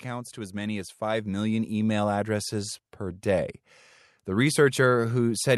accounts to as many as 5 million email addresses per day. The researcher who said